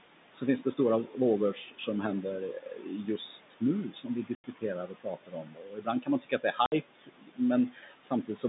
så finns det stora vågor som händer just nu som vi diskuterar och pratar om. Och ibland kan man tycka att det är hype, men samtidigt så